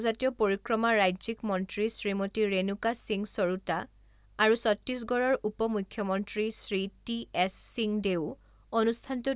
জনজাতীয় পৰিক্ৰমা ৰাজ্যিক মন্ত্ৰী শ্ৰীমতী ৰেণুকা সিং সৰুতা আৰু ছত্তীশগড়ৰ উপ মুখ্যমন্ত্ৰী শ্ৰী টি এছ সিংদেউও অনুষ্ঠানটোত